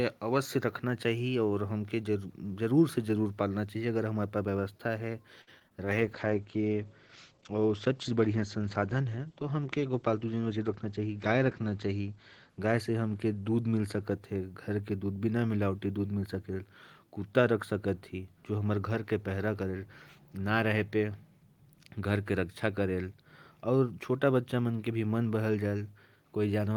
अवश्य पालना चाहिए, अगर व्यवस्था है तो। जैसे गाय पालना चाहिए ताकि उसका दूध प्राप्त हो सके। कुकुर पालना चाहिए ताकि घर की रखवाली हो सके। और हमारे हिंदू धर्म में तो पशुपतिनाथ भगवान हैं, जो जानवरों के भी भगवान